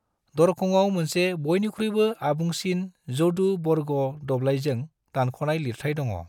दरखङाव मोनसे बयनिख्रुइबो आबुंसिन जदु बर्ग दबलायजों दानखनाय लिरथाय दङ'।